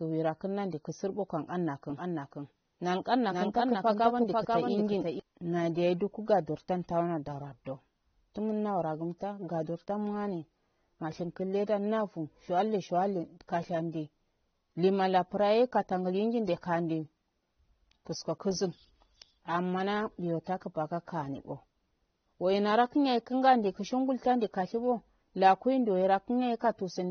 wira kunna nde busurboga gannakn nal gannakun takupa gadon ridikiite injil nadiyaye ndukupor tanna duwaraddo tumuna dawara gumta ngadorta mani mushif kun leda nufun shuwalle shuwalle kashandi liman lapraye tatangal iryille kande kusko kizin ammana miya taku paka kamibo wainara kun yaye kun ga kishingul ta nde kashibo lakundoye lakundaye katsunsunde